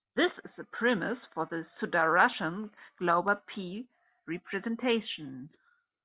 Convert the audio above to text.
This is the premise for the Sudarshan-Glauber P representation.